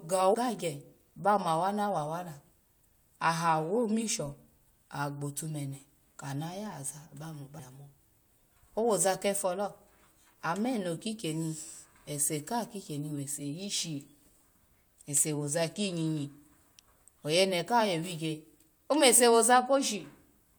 gawino kwogagya bama wana wa aha wo mission agbotu mene kana yohoza aba mu badamuwa owoza kofulo ama eno kikyeni ese kaha kukyeni ese yishi ese woza kinyinyi ase woza kinyinyi oyene kaha oye wigya omo ase woza koshi.